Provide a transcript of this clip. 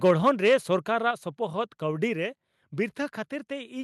ᱵᱤᱱᱜᱚᱲᱦᱚᱱ ᱨᱮ ᱥᱚᱨᱠᱟᱨᱟᱜ ᱥᱚᱯᱚᱦᱚᱫ ᱜᱟᱹᱣᱰᱤ ᱨᱮ ᱵᱤᱨᱛᱷᱟᱹ ᱠᱷᱟᱹᱛᱤᱨᱛᱮ